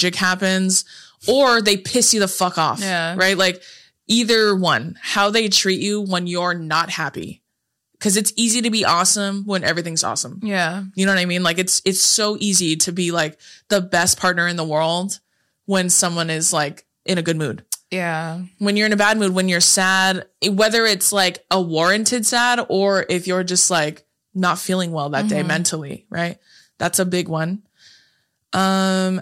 happens or they piss you the fuck off yeah right like either one how they treat you when you're not happy because it's easy to be awesome when everything's awesome yeah you know what i mean like it's it's so easy to be like the best partner in the world when someone is like in a good mood yeah. When you're in a bad mood, when you're sad, whether it's like a warranted sad or if you're just like not feeling well that mm-hmm. day mentally, right? That's a big one. Um,